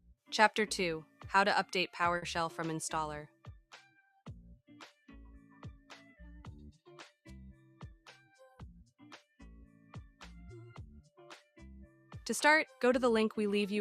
Chapter 2 How to Update PowerShell from Installer. To start, go to the link we leave you